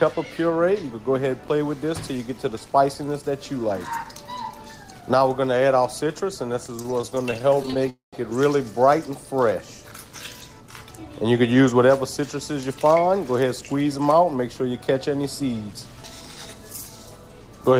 pepper puree. You can go ahead and play with this till you get to the spiciness that you like. Now we're gonna add our citrus and this is what's gonna help make it really bright and fresh. And you could use whatever citruses you find. Go ahead, squeeze them out and make sure you catch any seeds. Go